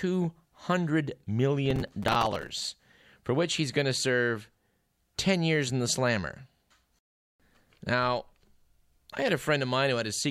$200 million, for which he's going to serve 10 years in the slammer. Now, I had a friend of mine who had a